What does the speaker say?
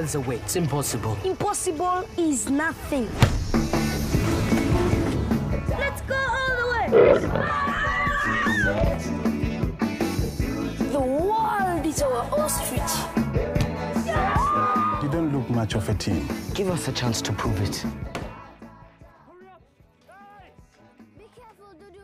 away. It's impossible. Impossible is nothing. The world is our ostrich. You don't look much of a team. Give us a chance to prove it. Hurry up! Hey! Be careful, Dudu.